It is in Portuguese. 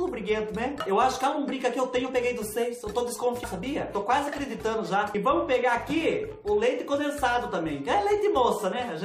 briguento, né? Eu acho que a lombrica que eu tenho eu peguei dos seis. Eu tô desconfiado, sabia? Tô quase acreditando já. E vamos pegar aqui o leite condensado também. É leite moça, né? A